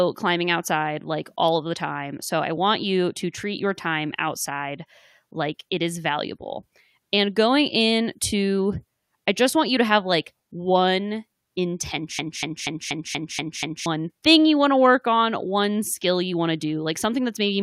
climbing outside like all of the time. So I want you to treat your time outside like it is valuable. And going into, I just want you to have like one intention, one thing you want to work on, one skill you want to do, like something that's maybe